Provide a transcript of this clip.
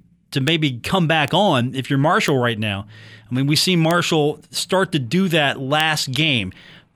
to maybe come back on if you're Marshall right now. I mean, we see Marshall start to do that last game.